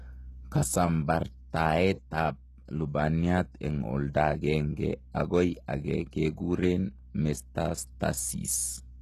Kasambartaet ab lubaniat eng' olda ageng'e akoi ake kekureen metastasis